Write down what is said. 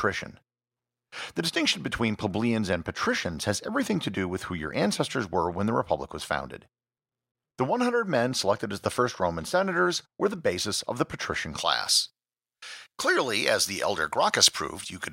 patrician. The distinction between plebeians and patricians has everything to do with who your ancestors were when the Republic was founded. The 100 men selected as the first Roman senators were the basis of the patrician class. Clearly, as the elder Gracchus proved, you could